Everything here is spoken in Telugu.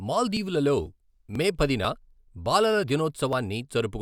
మాల్దీవులలో మే పదిన బాలల దినోత్సవాన్ని జరుపుకుంటారు.